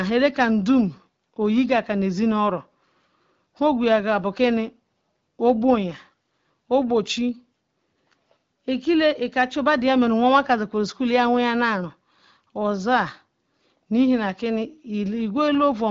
ihinu ogweyagai ogbochi ogboyin ekila ikai nwon awinyin zenkuru schoolu owenyala aron osa igula ovoma